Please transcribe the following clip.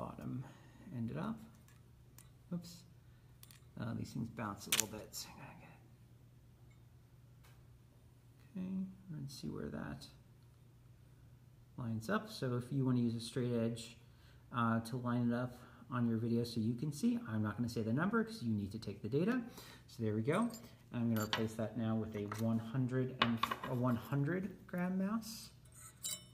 bottom ended up. Oops, uh, these things bounce a little bit, so I'm gonna get, okay, and see where that lines up. So if you want to use a straight edge uh, to line it up on your video so you can see, I'm not going to say the number because you need to take the data. So there we go. I'm going to replace that now with a 100 and a 100 gram mass.